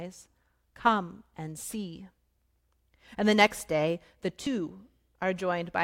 Come and see. And the next day, the two are joined by